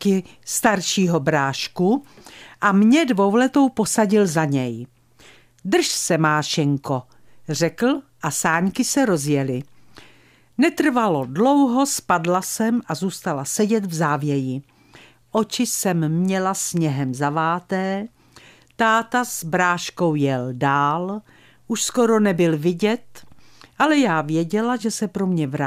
roky staršího brášku a mě dvouletou posadil za něj. Drž se, Mášenko, řekl a sáňky se rozjeli. Netrvalo dlouho, spadla jsem a zůstala sedět v závěji. Oči jsem měla sněhem zaváté, táta s bráškou jel dál, už skoro nebyl vidět, ale já věděla, že se pro mě